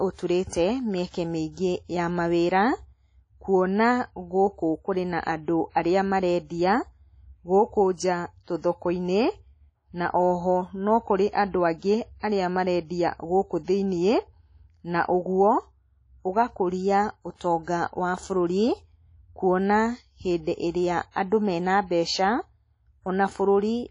ũturĩte mweke mĩingĩ ya mawĩra kuona gũkũ kũrĩ na andũ arĩa marendia gũkũ nja tũthoko-inĩ na oho, no kũrĩ andũ angĩ arĩa marendia gũkũ thĩinĩ. Na ũguo ũgakũria ũtonga wa bũrũri kũona hĩndĩ ĩrĩa andũ mena mbeca ona bũrũri